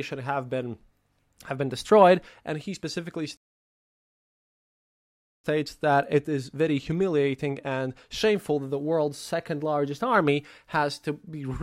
have been have been destroyed and he specifically states that it is very humiliating and shameful that the world's second largest army has to be